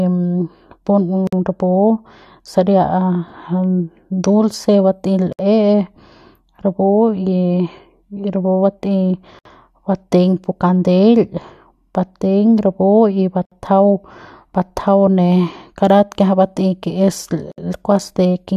pun rapu saria a dulces bat'ey l'e rapu y y rapu bat'ey bateiñ pu kandel bateiñ rapu y batjau batjau ne karat kiajay bat'ey que es kuas de